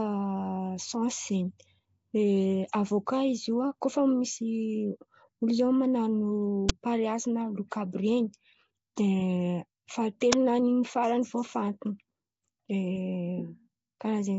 sansy zen̈y. De avy eo kà izy io kô fa misy olo zen̈y man̈ano pareazy na loka àby ren̈y de faha telo nany faran̈y fo faran̈y, de karàha